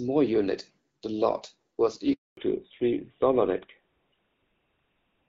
smaller unit, the lot, was equal to three zolotnik.